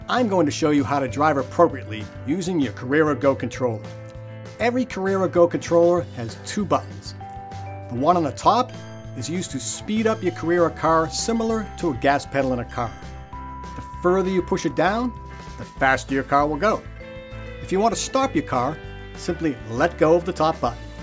I'm going to show you how to drive appropriately using your Carrera Go controller. Every Carrera Go controller has two buttons. The one on the top is used to speed up your Carrera car similar to a gas pedal in a car. The further you push it down, the faster your car will go. If you want to stop your car, simply let go of the top button.